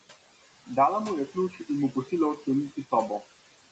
Dala mu je ključ in mu pustila odkleniti sobo.